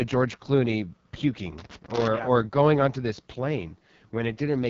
George Clooney puking or yeah. or going onto this plane when it didn't